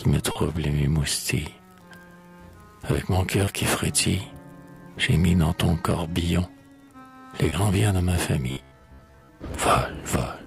qui me trouble et m'émoustille. Avec mon cœur qui frétille, j'ai mis dans ton corbillon les grands biens de ma famille. Vol, vol,